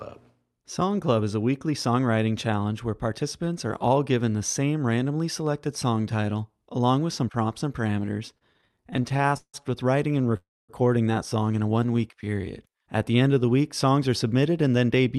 Club? Song Club is a weekly songwriting challenge where participants are all given the same randomly selected song title, along with some prompts and parameters, and tasked with writing and recording that song in a one week period. At the end of the week, songs are submitted and then debuted